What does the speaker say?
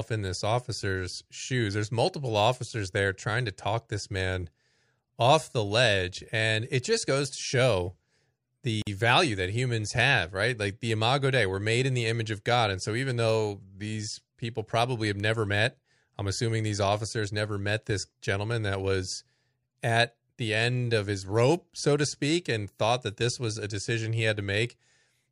in this officer's shoes. There's multiple officers there trying to talk this man off the ledge. And it just goes to show the value that humans have, right? Like the Imago Dei, we're made in the image of God. And so even though these people probably have never met, I'm assuming these officers never met this gentleman that was at the end of his rope, so to speak, and thought that this was a decision he had to make